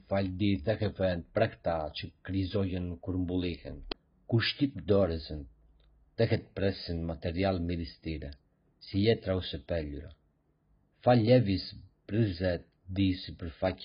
falë dy teheve të mprehta që kryqëzohen kur mbyllen. Kur shtyp dorezat, tehet presin materialin midis tyre, si letra ose pëlhura, falë lëvizjes prerëse të dy sipërfaqeve